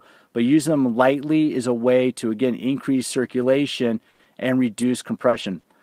But using them lightly is a way to, again, increase circulation and reduce compression.